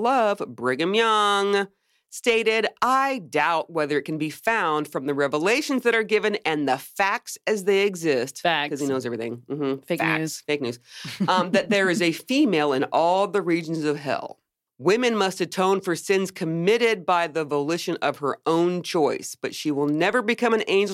love, Brigham Young, stated, I doubt whether it can be found from the revelations that are given and the facts as they exist. Facts. Because he knows everything. Mm-hmm. Fake facts, news. Fake news. Um, that there is a female in all the regions of hell. Women must atone for sins committed by the volition of her own choice, but she will never become an angel